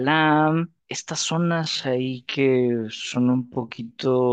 Ekbalam, estas zonas ahí que son un poquito